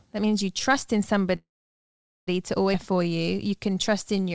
that means you trust in somebody to always for you. You can trust in